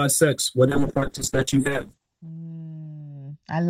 sex? Whatever practice that you have. Mm, I